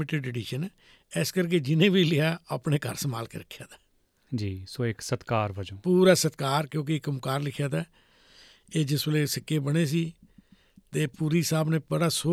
limited edition ਹੈ ਇਸ ਕਰਕੇ ਜਿਨੇ ਵੀ ਲਿਆ ਆਪਣੇ ਘਰ ਸੰਭਾਲ ਕੇ ਰੱਖਿਆ ਦਾ ਜੀ ਸੋ ਇੱਕ ਸਤਕਾਰ ਵਜੋਂ ਪੂਰਾ ਸਤਕਾਰ ਕਿਉਂਕਿ ਇੱਕ ਮੁਕਾਰ ਲਿਖਿਆ ਤਾਂ ਇਹ ਜਿਸ ਵੇਲੇ ਸਿੱਕੇ ਬਣੇ ਸੀ ਤੇ ਪੂਰੀ ਸਾਹਿਬ ਨੇ ਬੜਾ ਸੋਚ